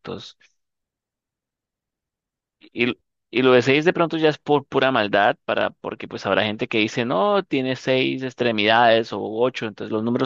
Y, y lo de seis de pronto ya es por pura maldad, para, porque pues habrá gente que dice, no, tiene seis extremidades o ocho. Entonces, los números